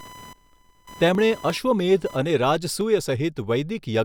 તેમણે અશ્વમેધ અને રાજસૂય સહિત વૈદિક